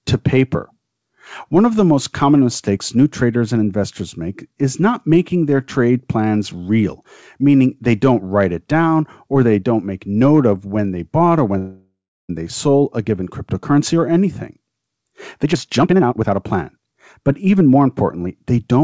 to paper. One of the most common mistakes new traders and investors make is not making their trade plans real, meaning they don't write it down or they don't make note of when they bought or when they sold a given cryptocurrency or anything. They just jump in and out without a plan. But even more importantly, they don't